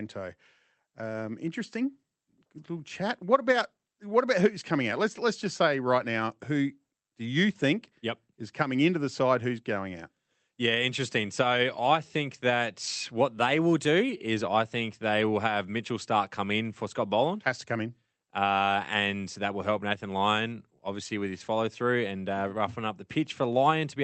Um, interesting Good little chat. What about what about who's coming out? Let's let's just say right now, who do you think yep. is coming into the side, who's going out? Yeah, interesting. So I think that what they will do is I think they will have Mitchell Starc come in for Scott Boland. Has to come in. Uh, and that will help Nathan Lyon, obviously, with his follow through and uh, roughing up the pitch for Lyon to be